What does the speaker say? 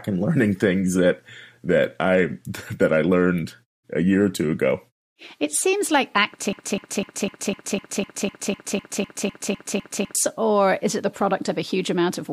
and learning things that that i that i learned a year or two ago it seems like acting or is it the product of a huge amount of